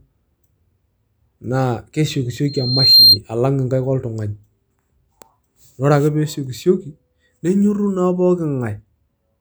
naa keishokishoki imashini alang inkaik oltungani, ore ake peishokishoki nenyoru naa pooki ng'ae